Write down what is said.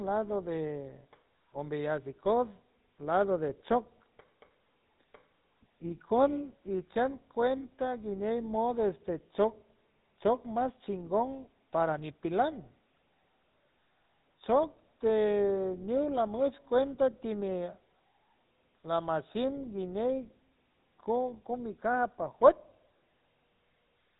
lado de ombiaya ikots lado de shock ikon ichon cuenta guiñe modo este shock, shock mas chingón para napilan, shock te niu lamush cuenta temi a lamashing guiñey co comi caja pajuot